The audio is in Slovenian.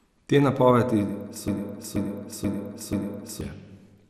Te napovedi so nižje.